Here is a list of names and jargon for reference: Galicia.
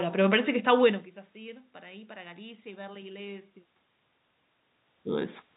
Pero me parece que está bueno quizás ir para ahí, para Galicia y ver la iglesia, todo eso.